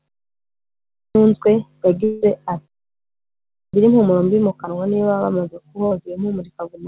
Baranyunzwe yagize ati “Hari bagira impumuro mbi mu kanwa niyo baba bamaze kuhoza iyo mpumuro ikagumamo